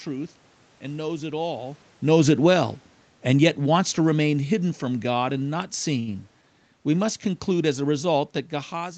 truth and knows it all, knows it well, and yet wants to remain hidden from God and not seen. We must conclude as a result that Gehazi